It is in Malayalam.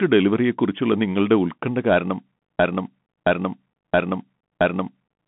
ഡെലിവറിയെക്കുറിച്ചുള്ള നിങ്ങളുടെ ഉൽകണ്ഠ കാരണം